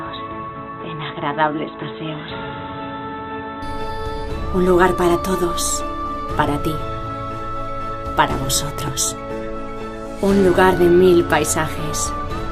en agradables paseos. Un lugar para todos, para ti, para vosotros. Un lugar de mil paisajes,